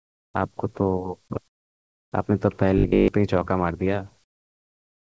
आपको तो आपने तो पहले गेंद पे ही चौका मार दिया